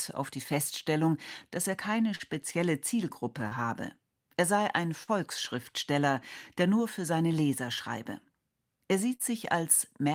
auf die Feststellung, dass er keine spezielle Zielgruppe habe. Er sei ein Volksschriftsteller, der nur für seine Leser schreibe. Er sieht sich als